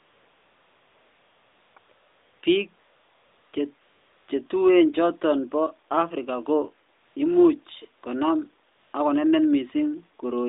Biik chetuyen choto bo africa ko imuch konam ak konenet missing koroi